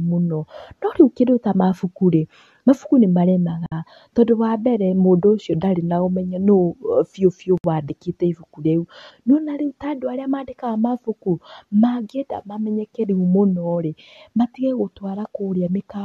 mũno, no rĩu kĩndũ ta mabuku rĩ, mabuku nĩmaremaga, tondũ wambere, mũndũ ũcio ndarĩ na ũmenyo nũũ biũ biũ wandĩkĩte ibuku rĩu, niwona rĩu ta andũ arĩa mandĩkaga mabuku, mangĩenda mamenyeke rĩu mũno rĩ, matige gũtwara kũrĩa